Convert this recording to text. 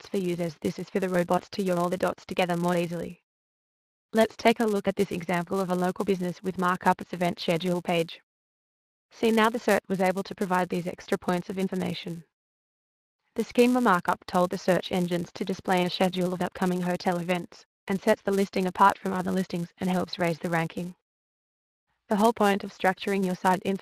for users. This is for the robots to join all the dots together more easily. Let's take a look at this example of a local business with markup its event schedule page. See now the cert was able to provide these extra points of information. The schema markup told the search engines to display a schedule of upcoming hotel events and sets the listing apart from other listings and helps raise the ranking. The whole point of structuring your site